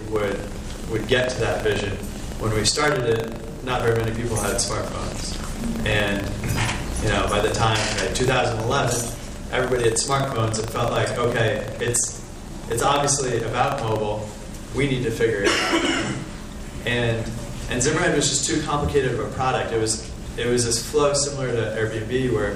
would would get to that vision. When we started it, not very many people had smartphones. And you know, by the time 2011, everybody had smartphones. It felt like okay, it's it's obviously about mobile. We need to figure it out. And and Zimride was just too complicated of a product. It was it was this flow similar to Airbnb where